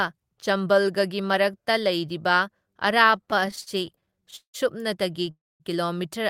ꯆꯝꯕꯜꯒꯒꯤ ꯃꯔꯛꯇ ꯂꯩꯔꯤꯕ ꯑꯔꯥꯞꯄ ꯑꯁꯤ ꯁꯨꯞꯅꯇꯒꯤ ꯀꯤꯂꯣꯃꯤꯇꯔ